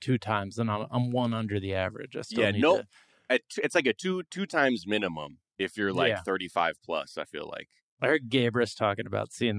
two times, and I'm, I'm one under the average. I still yeah, need no, to... it's like a two two times minimum if you're like 35 plus. I feel like. I heard Gabris talking about seeing